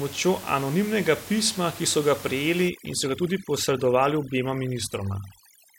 pomočjo anonimnega pisma, ki so ga prejeli in so ga tudi posredovali obema ministroma.